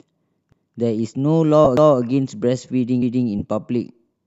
there is no law against breastfeeding in public